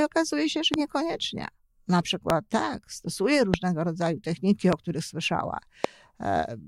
i okazuje się, że niekoniecznie. Na przykład tak, stosuje różnego rodzaju techniki, o których słyszała. E,